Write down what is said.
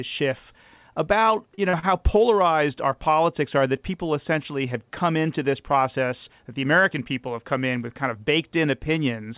Schiff about you know how polarized our politics are that people essentially have come into this process that the American people have come in with kind of baked in opinions.